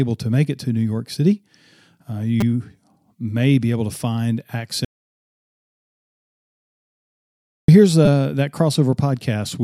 to make it to New York City, uh, you may be able to find access here's uh, that crossover podcast